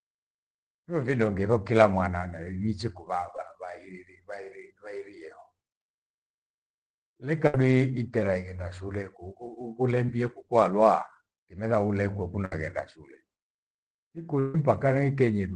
hohe nihongeho kila mwana na naeniche kuvava varirie vaeri vaeriho. Leka dui itera ighenda shule kukulembia kukualuaa imela ulekwo kokula ghenda shule. Thiku ni mpaka nehikejie